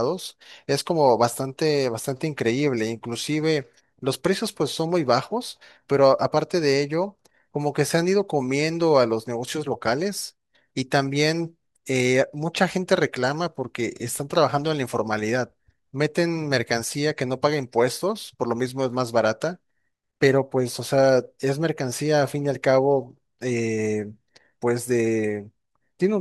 lados. Es como bastante, bastante increíble, inclusive los precios pues son muy bajos, pero aparte de ello como que se han ido comiendo a los negocios locales y también eh, mucha gente reclama porque están trabajando en la informalidad. Meten mercancía que no paga impuestos, por lo mismo es más barata, pero pues, o sea, es mercancía a fin y al cabo, eh, pues de, tiene